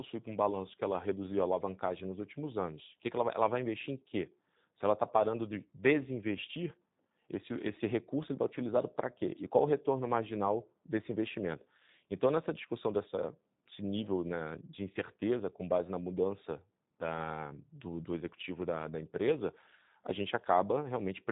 possui, com o balanço que ela reduziu a alavancagem nos últimos anos? O que, que ela, vai, ela vai investir em quê? Se ela está parando de desinvestir, esse, esse recurso ele vai utilizado para quê? E qual o retorno marginal desse investimento? Então, nessa discussão dessa, desse nível né, de incerteza com base na mudança da, do, do executivo da, da empresa, a gente acaba realmente